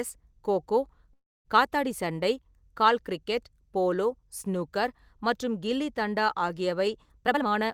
கோ-கோ, காத்தாடி-சண்டை, கால் cricket, polo, snooker மற்றும் கில்லி-தண்டா ஆகியவை பிரபலமான